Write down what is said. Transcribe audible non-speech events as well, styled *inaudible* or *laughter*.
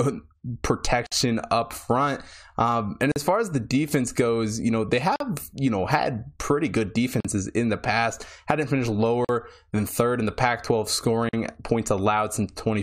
*laughs* protection up front um, and as far as the defense goes, you know, they have, you know, had pretty good defenses in the past, hadn't finished lower than third in the Pac 12 scoring points allowed since